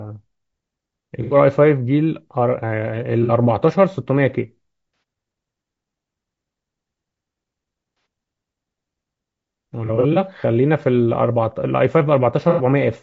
الكورة اي 5 دي ال أر- آه، ال 14 600 كي ولا اقول لك خلينا في ال 4 الاي 5 14 400 اف